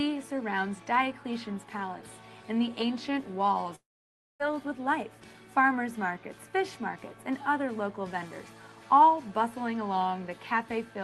surrounds Diocletian's palace, and the ancient walls filled with life farmers markets, fish markets, and other local vendors, all bustling along the cafe filled